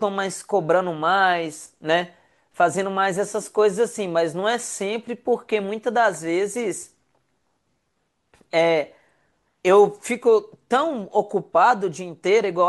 tô mais cobrando mais, né? Fazendo mais essas coisas assim, mas não é sempre porque muitas das vezes eu fico tão ocupado o dia inteiro, igual,